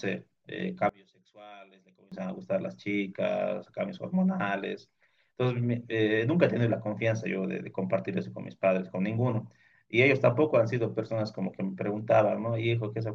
sé, eh, cambios sexuales, le comienzan a gustar las chicas, cambios hormonales. Entonces, mi- eh, nunca he tenido la confianza yo de, de compartir eso con mis padres, con ninguno. Y ellos tampoco han sido personas como que me preguntaban, ¿no? Hijo, ¿qué es lo